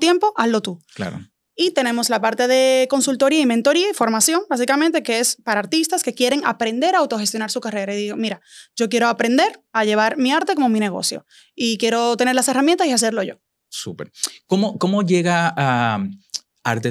tiempo, hazlo tú. Claro. Y tenemos la parte de consultoría y mentoría y formación, básicamente, que es para artistas que quieren aprender a autogestionar su carrera. Y digo, mira, yo quiero aprender a llevar mi arte como mi negocio y quiero tener las herramientas y hacerlo yo. Súper. ¿Cómo, ¿Cómo llega a Arte